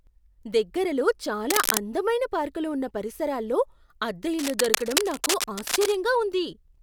దగ్గరలో చాలా అందమైన పార్కులు ఉన్న పరిసరాల్లో అద్దె ఇల్లు దొరకడం నాకు ఆశ్చర్యంగా ఉంది.